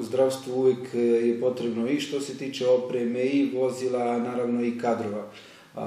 u zdravstvu uvek je potrebno i što se tiče opreme i vozila, naravno i kadrova.